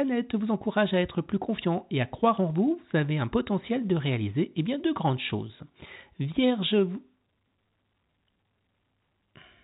planètes vous encouragent à être plus confiant et à croire en vous. Vous avez un potentiel de réaliser eh bien, de grandes choses. Vierge, vous